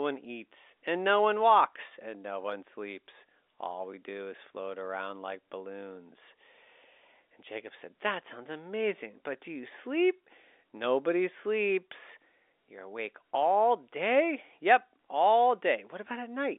one eats, and no one walks, and no one sleeps. All we do is float around like balloons. And Jacob said, That sounds amazing, but do you sleep? Nobody sleeps. You're awake all day? Yep, all day. What about at night?